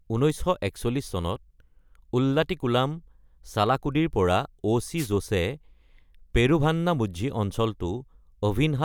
১৯৪১ চনত উল্লাটিকুলাম, চালাকুডিৰ পৰা অ’ চি জোচে পেৰুভান্নামুঝি অঞ্চলটো অভিনহাট